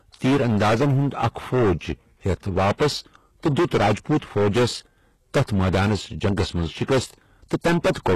تیراندازن ہُند اكھ فوج ہیھ واپس تہٕ دِیوٚت راجپوٗت فوجس تتھہِ مٲدانس جنگس منز شِكست تہٕ تمہِ پتہ